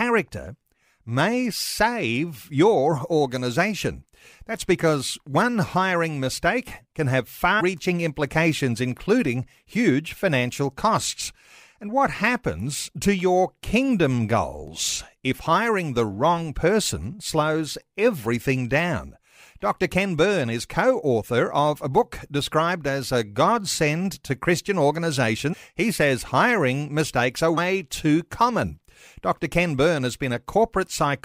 character may save your organization. That's because one hiring mistake can have far reaching implications, including huge financial costs. And what happens to your kingdom goals if hiring the wrong person slows everything down? Dr. Ken Byrne is co author of a book described as a godsend to Christian organizations. He says hiring mistakes are way too common. Dr. Ken Byrne has been a corporate